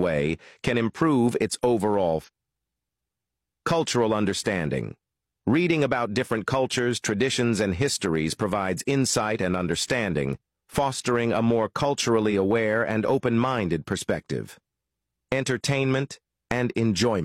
way can improve its overall Cultural understanding. Reading about different cultures, traditions, and histories provides insight and understanding, fostering a more culturally aware and open-minded perspective. Entertainment and enjoyment.